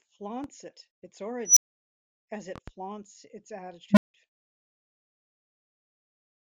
flaunts it - its origin - as it flaunts its attitude.